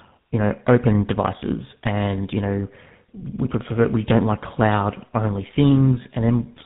you know, open devices and, you know, we prefer we don't like cloud only things and then